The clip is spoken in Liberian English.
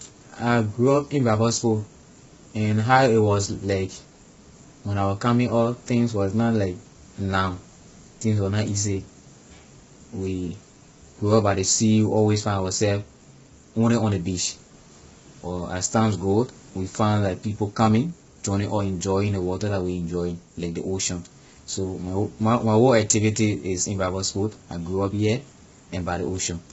I grew up in robertsport and how it was like when I was coming up things was not like now things was not easy we grew up by the sea we always find ourself only on the beach but as time go we find like people coming joining us enjoy the water that we enjoying like the ocean so my whole activity is in robertsport I grew up here and by the ocean.